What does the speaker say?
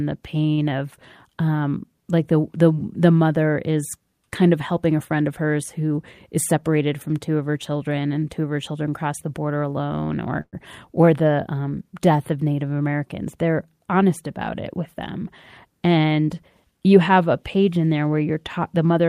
the pain of, um, like the the the mother is kind of helping a friend of hers who is separated from two of her children, and two of her children cross the border alone, or or the um, death of Native Americans. They're honest about it with them, and you have a page in there where you're ta- the mother's